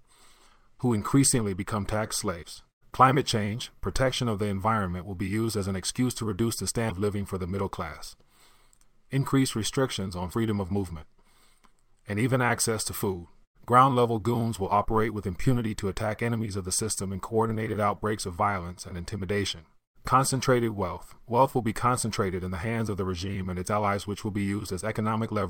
who increasingly become tax slaves. Climate change, protection of the environment will be used as an excuse to reduce the standard of living for the middle class. Increased restrictions on freedom of movement. And even access to food. Ground level goons will operate with impunity to attack enemies of the system in coordinated outbreaks of violence and intimidation. Concentrated wealth. Wealth will be concentrated in the hands of the regime and its allies, which will be used as economic